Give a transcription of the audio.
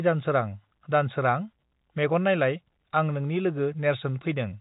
दानसोंरा दानसोरां मेगन नायलाय आं नोंनि लोगो नेर्सोन फैदों